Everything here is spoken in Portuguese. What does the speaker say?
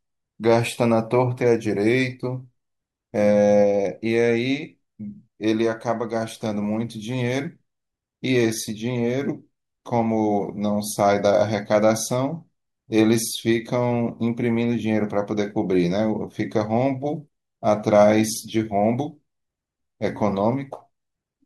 gastam na torta e à direito, é, e aí ele acaba gastando muito dinheiro, e esse dinheiro, como não sai da arrecadação, eles ficam imprimindo dinheiro para poder cobrir, né? Fica rombo atrás de rombo econômico,